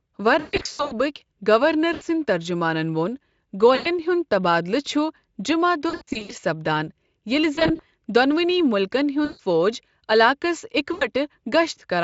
وردک صۄٗبٕكۍ گورنر سٕندۍ ترجمانن ووٚن گولین ہند تبادلہٕ چھ جمعہ دۄہ ژیرۍ سپدان ییلہِ زن دونونی ملكن ہنٛد فوج علاقس اِكوٹہٕ گشت